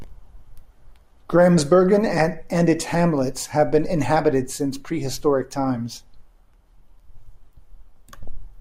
Gramsbergen and its hamlets have been inhabited since pre-historic times.